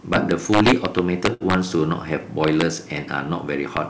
but the fully automatic ones do not have boilers and are not very hot